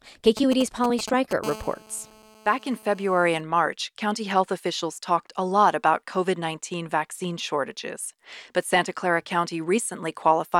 KQED's Polly Stryker reports. Back in February and March, county health officials talked a lot about COVID 19 vaccine shortages, but Santa Clara County recently qualified